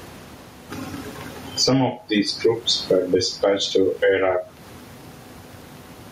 Some of these troops were dispatched to Iraq.